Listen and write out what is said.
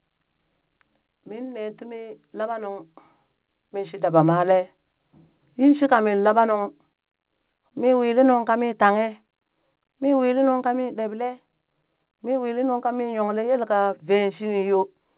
min nee tumi labanunng, min shi daba malee yi shii min laba ŋung mii wii nuŋ kaa mii tanghe, mii wili nunka ɗeblee, mii willi nunka mii yonkle, yelka vee shini yoo